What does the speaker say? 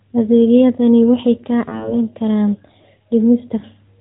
Adeegyadani waxay kaa caawin karaan dhimista